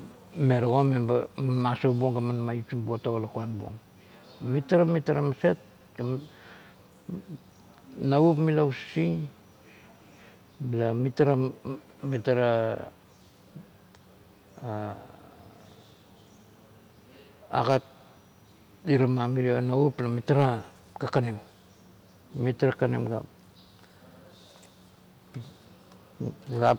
me tago meba masaubuong ga man me usim buong tago lakuan buong. Mitara mitara maset ga navup mila usising la mitara nutara la mitara agat irama mirie navup la mitara kakanim mitara kakanim ga,